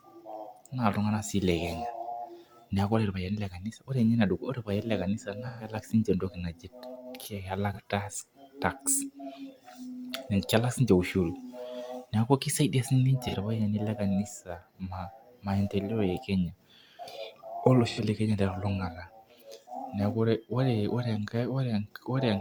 naa iltunganak sii le Kenya ,neku ore ilpayiani le kanisa naa keeta sii ninche elaata,e task kelak sii ninche oshi task neeku kisaidia sii ninche ilpayiani le kanisa Ina , maendeleo e olosho le Kenya te lulungata. neeku ore enkae